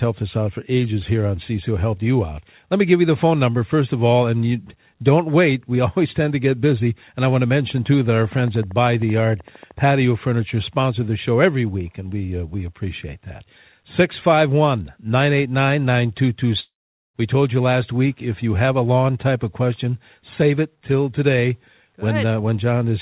helped us out for ages here on So helped you out. Let me give you the phone number, first of all, and you don't wait. We always tend to get busy. And I want to mention, too, that our friends at By the Yard Patio Furniture sponsor the show every week, and we, uh, we appreciate that. 651 989 9226. We told you last week if you have a lawn type of question, save it till today. Good. when uh, when John is